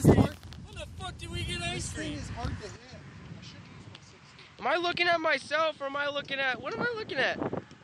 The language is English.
is hard. When the fuck we get ice cream? This thing is hard to hit. Am I looking at myself or am I looking at? What am I looking at? The